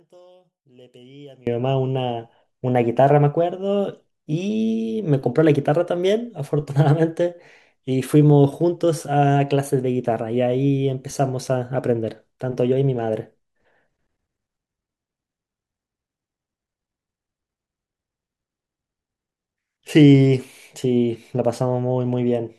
momento le pedí a mi mamá una, una guitarra, me acuerdo, y me compró la guitarra también, afortunadamente, y fuimos juntos a clases de guitarra y ahí empezamos a aprender, tanto yo y mi madre. Sí, sí, la pasamos muy, muy bien.